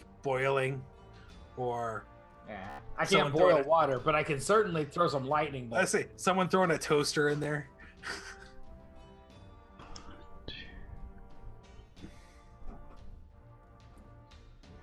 boiling or yeah, I can't boil water, but I can certainly throw some lightning. Bolts. Let's see, someone throwing a toaster in there.